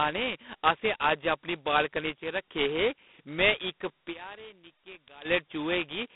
दाने असें अज्ज अपनी बालकनी च रक्खे हे, मैं इक प्यारे निक्के गालढ़-चूहे गी